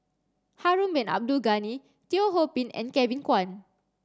Harun Bin Abdul Ghani Teo Ho Pin and Kevin Kwan